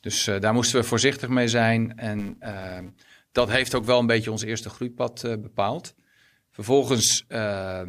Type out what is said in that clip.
Dus eh, daar moesten we voorzichtig mee zijn. En dat heeft ook wel een beetje ons eerste groeipad bepaald. Vervolgens ehm,